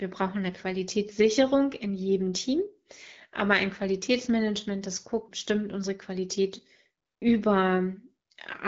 Wir brauchen eine Qualitätssicherung in jedem Team, aber ein Qualitätsmanagement, das guckt bestimmt unsere Qualität über